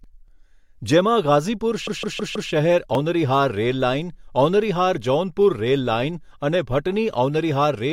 જેમાં ગાઝીપુર શહેર Aunrihar rail line, Aunrihar Jaunpur rail line અને ભટની ઔનરીહાર